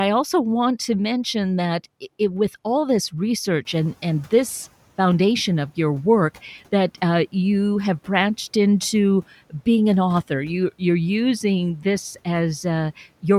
I also want to mention that it, with all this research and and this foundation of your work that uh, you have branched into being an author. You you're using this as uh, your